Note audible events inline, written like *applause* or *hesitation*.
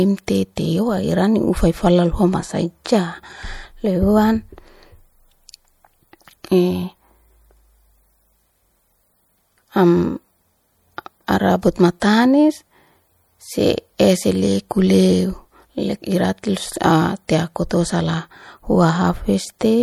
mtiti hua hirani ufaya fala luhu masaja. Loy huan *noise* *hesitation* amrabut matanis sike esilekule, hirayati satea kutulus lahu hafeste